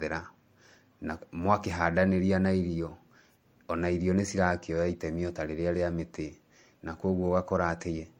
na mwakĩhandanĩria na irio, ona irio nĩ cirakĩoya itemi ota rĩrĩa rĩa mĩtĩ, na koguo ũgakora atĩ,